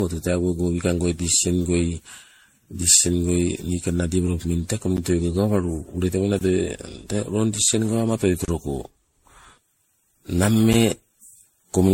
owatu tee awogoi wikangoi disisen goi, disisen goi niikanna development tee kominiti koi gawalawaluko ule tewoi nadoi tee wrong disisen gawama otoloi toloko. Nammee kominiti